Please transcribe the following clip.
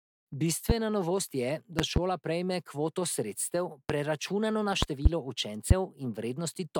Bistvena novost je, da šola prejme kvoto sredstev, preračunano na število učencev in vrednosti